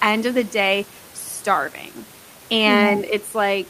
end of the day starving mm-hmm. and mm-hmm. it's like